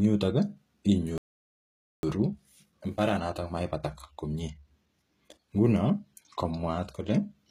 yuto inyoru mbraranoto maibatak komye. Nguno komwaat kole